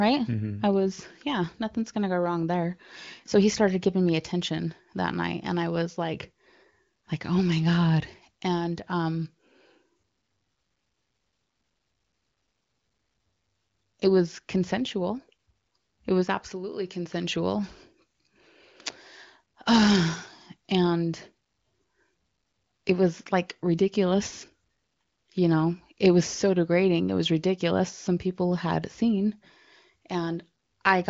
right? Mm-hmm. I was, yeah, nothing's gonna go wrong there. So he started giving me attention that night, and I was like, like, oh my god, and um, it was consensual. It was absolutely consensual, uh, and it was like ridiculous, you know, it was so degrading. It was ridiculous. Some people had seen, and I